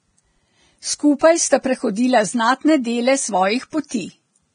Skupaj sta prehodila znatne dele svojih poti.